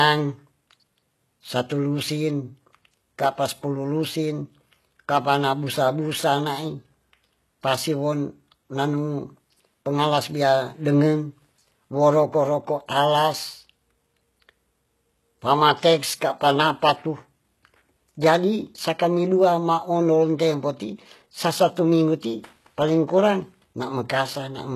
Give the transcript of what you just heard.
satu lusin kapa spulu lusin kapa na busa busa nai pa siwon nanu pengawas bia nenge wo roko roko alas pama teks kapa napa tu jadi saka mi dua ma undol tempo tii sasa tumiwu ti paling kurang na mekase na